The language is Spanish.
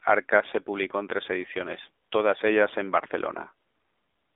Arcas se publicó en tres ediciones, todas ellas en Barcelona.